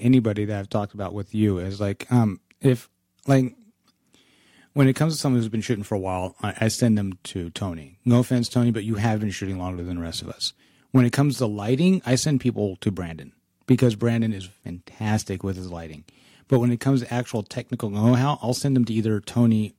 to anybody that I've talked about with you is like, um, if like when it comes to someone who's been shooting for a while, I, I send them to Tony. No offense, Tony, but you have been shooting longer than the rest of us. When it comes to lighting, I send people to Brandon because Brandon is fantastic with his lighting. But when it comes to actual technical know how, I'll send them to either Tony